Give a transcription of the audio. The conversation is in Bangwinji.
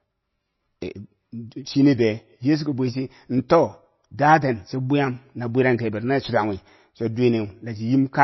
chini be yeechu ki bwichi in to. o daten chobwayam na bwiran ker bwiran kerbero na chutanwi. Cho duweneu lachiyim